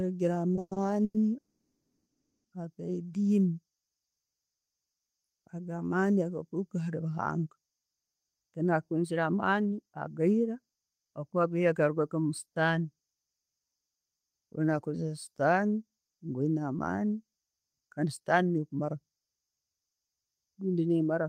Enjoregere amaani agediini, ago amaani agakuruka owaruhanga. Kuna kwenjira amaani ageira habwokuba ageira garugaga omusitaani, ono nakosesa sitaani nti gayina amaani kandi sitaani ne mara,